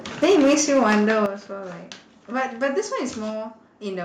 then it makes you wonder also like but but this one is more in